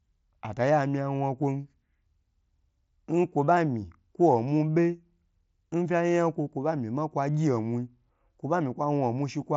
ata ye amyi a wna kwon, n kwo ɓa myi kwo omwu ɓe, n kwa nyakwo, kwo ɓa myi ma kwa gyi omwui, kwo ɓa myi kwa wna omwu shi kwa